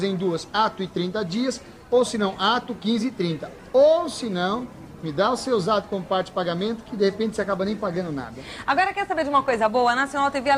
em duas, ato e 30 dias, ou se não, ato 15 e 30. Ou se não, me dá o seu usado como parte de pagamento, que de repente você acaba nem pagando nada. Agora, quer saber de uma coisa boa? A Nacional TV,